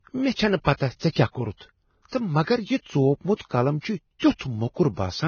مےٚ چھنہٕ پتہ ژےٚ کیٛاہ کوٚرتھ تہٕ مگر یہ ژوپمت قلم چھ تیتھ موٚکُر باسان۔